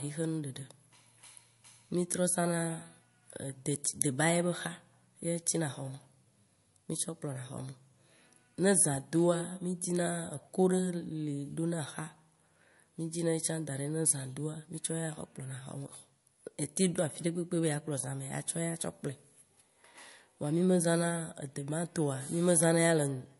xixenu ɖeɖe, mì trɔ zãna deti debaya be xa ye ya ti na xɔ me, mì tsɔ kplɔna xɔ me. Ne zã doa, eko ɖe li mìdzina eko ɖe li ɖona xa, mì dzina ye tsã daɖi, ne zã doa mì tsɔna eya xɔ kplɔna xɔ me. Etem ɖo afiɖekpekpe be ya kplɔ zã me atem tsɔ eya kplɔe. Voa mì me zãna edebaya tɔa, mì me zã na eya le